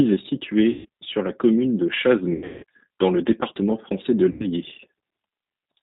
est située sur la commune de Chazemais, dans le département français de l'Allier.